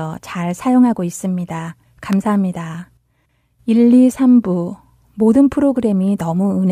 잘 사용하고 있습니다. 감사합니다. 1, 2, 3부 모든 프로그램이 너무